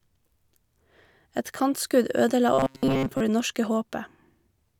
Et kantskudd ødela åpningen for det norske håpet.